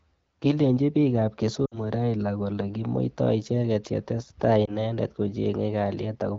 Kileji bik ab Kisumu Raila kole komuita icheket yetesetai inendet kochengei kalyet akobo